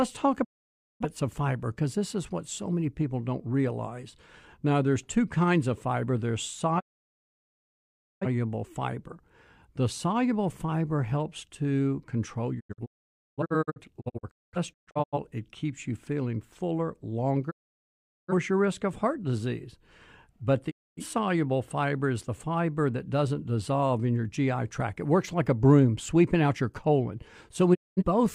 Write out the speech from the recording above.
let's talk benefits of fiber because this is what so many people don't realize. Now, there's two kinds of fiber there's soluble insoluble fiber. The soluble fiber helps to control your blood sugar, lower cholesterol, it keeps you feeling fuller longer, lowers your risk of heart disease. But the insoluble fiber is the fiber that doesn't dissolve in your GI tract. It works like a broom, sweeping out your colon. So we both